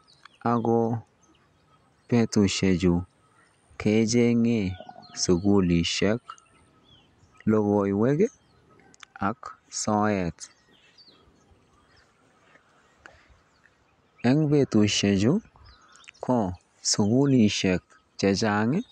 ak ko en betushechu kechenge sukulishek lokoiwek ak soet, eng betushechu ko sukulishe chechang